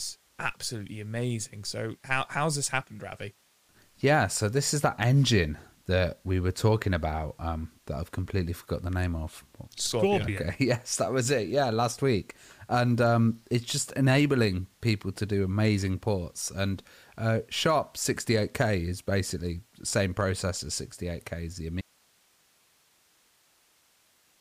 absolutely amazing. So how how's this happened, Ravi? Yeah, so this is that engine that we were talking about um, that I've completely forgot the name of. Scorpion. Okay. Yes, that was it. Yeah, last week. And um, it's just enabling people to do amazing ports. And uh, Sharp 68K is basically the same process as 68K is the Amiga.